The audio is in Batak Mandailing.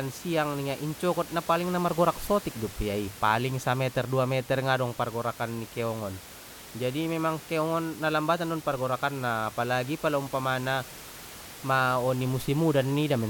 siang ningia incogot na paling na margorak sotik dope ia i paling sameter dua meter ngadong pargorakan ni keong on jadi memang keong on na lambatan don pargorakan apalagi pala umpamana ma oni musim udan nida